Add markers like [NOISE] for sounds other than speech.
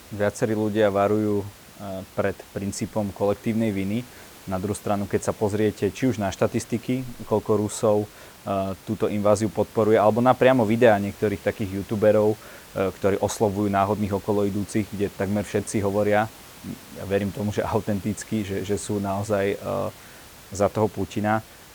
viacerí ľudia varujú pred princípom kolektívnej viny. Na druhú stranu, keď sa pozriete či už na štatistiky, koľko Rusov túto inváziu podporuje, alebo na priamo videá niektorých takých youtuberov, ktorí oslovujú náhodných okoloidúcich, kde takmer všetci hovoria, ja verím tomu, že [LAUGHS] autenticky, že, že sú naozaj za toho Putina,